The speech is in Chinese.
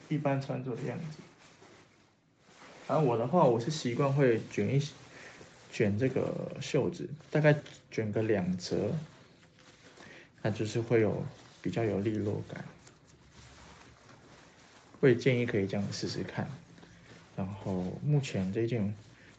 一般穿着的样子，而我的话，我是习惯会卷一卷这个袖子，大概卷个两折，那就是会有比较有利落感。会建议可以这样试试看。然后目前这件